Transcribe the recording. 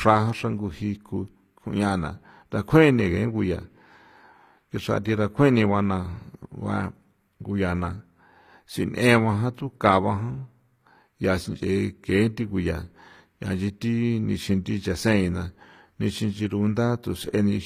xran ko jii ko ñana kjuene kain ko yaa ko yaa naa xra thi dakjue ni ko yaa naa sine ba ja yaa sinchee ke thi ko yaa ncha thi nixinxi thi ruguntha nixi xra